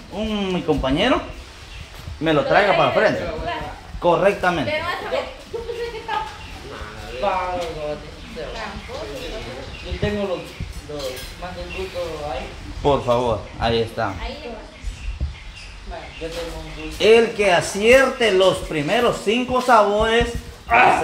un, mi compañero me lo traiga para frente. Correctamente. Yo tengo los los más gusto ahí. Por favor, ahí está. Ahí le El que acierte los primeros cinco sabores va a ah.